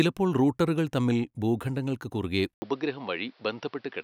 ചിലപ്പോൾ റൂട്ടറുകൾ തമ്മിൽ ഭൂഘണ്ഡങ്ങൾക്ക് കുറുകെ ഉപഗ്രഹം വഴി ബന്ധപ്പെട്ട്